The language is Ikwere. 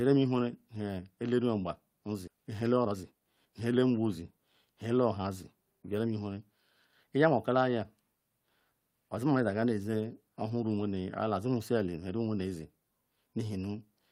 ivuyalam huhere nu ha omuwene ji ivuyalam huhere nu ha elerumuoqbazi ha elerozi ha elenqbuzi ha eleohazi ivuyalen iwhere yamakola aya ozame iga qa neji ahu rumuwene or dazirisi eli nu ha rumuwenezi ihe na nu